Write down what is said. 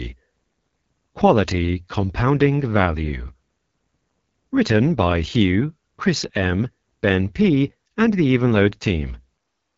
Quality Compounding Value. Written by Hugh, Chris M., Ben P., and the Evenlode team.